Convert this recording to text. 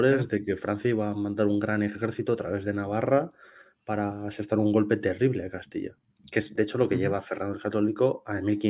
de que Francia iba a mandar un gran ejército a través de Navarra para asestar un golpe terrible a Castilla que es de hecho lo que lleva a Fernando el Católico a en